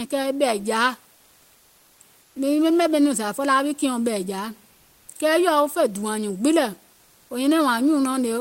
kɛɛ e ɓɛ̀ɛ̀jȧa, miŋ ɓemè ɓɛìŋ nɔŋ zȧ felaa wii kiɛ̀ɔŋ ɓɛ̀ɛ̀jȧa, kɛɛ yɔ̀ɔ fè dùȧŋ nyùùŋ gbiŋ lɛ̀, wȧȧŋ